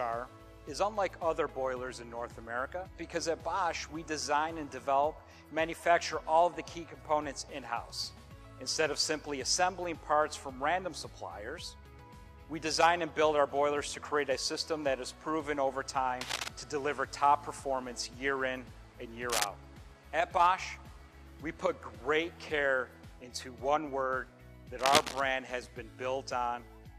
Star is unlike other boilers in North America because at Bosch we design and develop, manufacture all of the key components in-house. Instead of simply assembling parts from random suppliers, we design and build our boilers to create a system that is proven over time to deliver top performance year in and year out. At Bosch, we put great care into one word that our brand has been built on